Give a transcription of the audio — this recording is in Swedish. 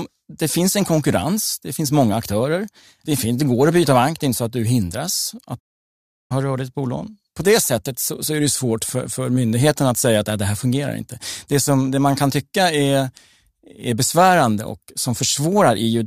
det finns en konkurrens, det finns många aktörer. Det, finns, det går att byta bank, det är inte så att du hindras att har rörligt bolån på det sättet så, så, är det svårt för, för myndigheten att säga att äh, det här fungerar inte. Det som det man kan tycka är är besvärande och som försvårar är ju